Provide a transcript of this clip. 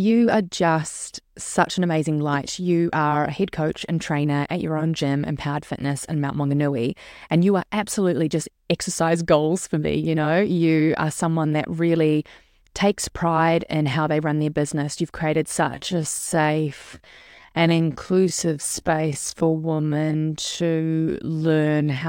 you are just such an amazing light. You are a head coach and trainer at your own gym, Empowered Fitness in Mount Maunganui. And you are absolutely just exercise goals for me. You know, you are someone that really takes pride in how they run their business. You've created such a safe and inclusive space for women to learn